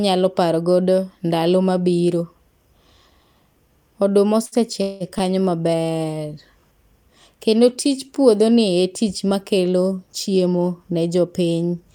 nyalo paro godo ndalo mabiro, oduma osechiek kanyo maber kendo tich puodho ni en tich makelo chiemo ne jopiny